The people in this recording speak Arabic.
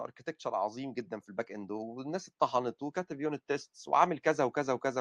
اركتكتشر عظيم جدا في الباك اند والناس اتطحنت وكاتب يونت تيست وعامل كذا وكذا وكذا